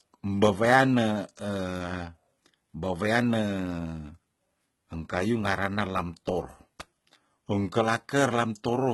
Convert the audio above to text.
beweane beweane engkayu ngarana lamtoro ongkelaker lamtoro